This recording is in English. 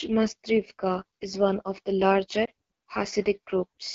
Rachmastrivka is one of the larger Hasidic groups.